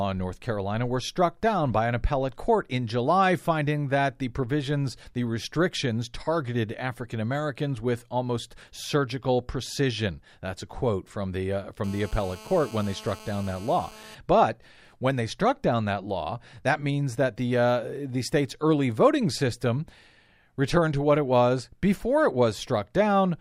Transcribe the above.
law in North Carolina, were struck down by an appellate court in July, finding that the provisions, the restrictions, targeted African Americans with almost surgical precision. That's a quote from the uh, from the appellate court when they struck down that law. But when they struck down that law, that means that the uh, the state's early voting system returned to what it was before it was struck down